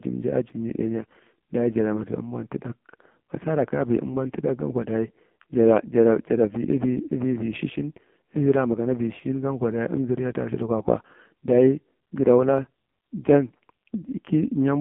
ajumji, ajumji, ɗainya dayi jada mardi ambon taɗaka masara kavi ambon taɗaugan kwa jada, jada vi ivi, ivi vishi shin zvira makana vi shi shinga kwa amzarye ta sa lukwa kwa dayi gada wula jan kinyar